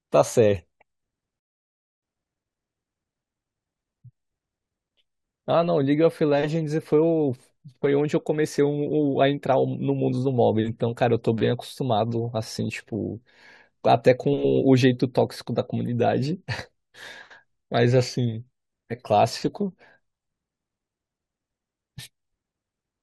Tá certo. Ah, não, League of Legends foi, o... foi onde eu comecei um- o- a entrar um, no mundo do MOBA. Então, cara, eu tô bem acostumado, assim, tipo, até com o jeito tóxico da comunidade. Mas, assim, é clássico.